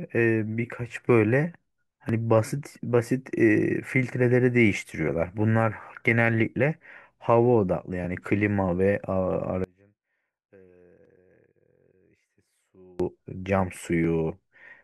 e, birkaç böyle hani basit basit e, filtreleri değiştiriyorlar. Bunlar genellikle hava odaklı yani klima ve a- aracın cam suyu